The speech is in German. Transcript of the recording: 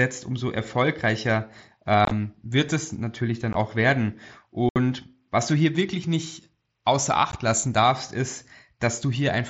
umso erfolgreicher ähm, wird es natürlich dann auch werden. Und was du hier wirklich nicht außer Acht lassen darfst, ist, dass du hier einfach